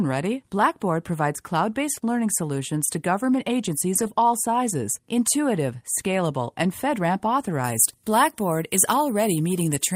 ready? Blackboard provides cloud based learning solutions to government agencies of all sizes, intuitive, scalable, and FedRAMP authorized. Blackboard is already meeting the training